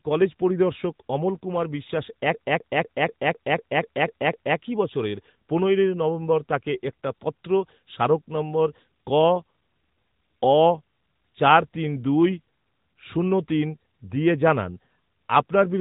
college পরিদর্শক অমল কুমার বিশ্বাস একই বছরের পনেরোই নভেম্বর তাকে একটা পত্র, স্মারক নং কঅ চার তিন দুই শূন্য তিন দিয়ে জানান, ‘আপনার